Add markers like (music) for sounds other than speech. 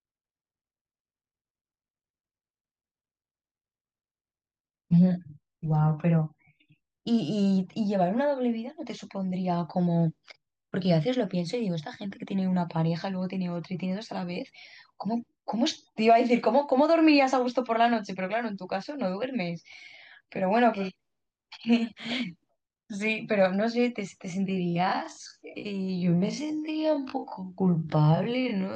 Wow, pero... ¿Y, y, y llevar una doble vida no te supondría como... Porque yo a veces lo pienso y digo, esta gente que tiene una pareja, luego tiene otra y tiene dos a la vez, ¿cómo, cómo, es- te iba a decir, ¿cómo, cómo dormirías a gusto por la noche? Pero claro, en tu caso no duermes. Pero bueno, que, (laughs) sí, pero no sé, te, te sentirías, eh, yo me sentiría un poco culpable, ¿no?